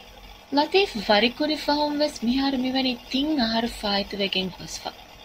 ލަތީފްވަރިކުރި ފަހުންވެސް މިހާރު މިވަނީ ތިން އަހަރު ފާއިތުވެގެން ގޮސްފަ